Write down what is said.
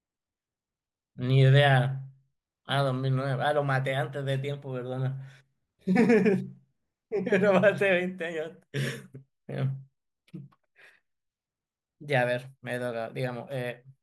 ni idea. Ah, dos mil nueve Ah, lo maté antes de tiempo, perdona. Lo maté veinte años. antes. Ya, a ver, me toca, digamos. eh,